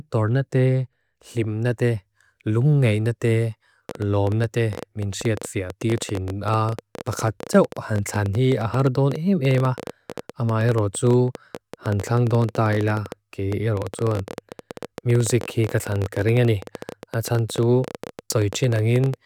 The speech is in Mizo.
tornate, timnate, lungneinate, lomnate min siyat fia. Tichin a pakatau. Hansan hii aharadon eem eem ah. Amay roju. Hansangdon tayla. Ki ero juan. Music hii kathankarengani. Hatsantu. Tsoichinangin.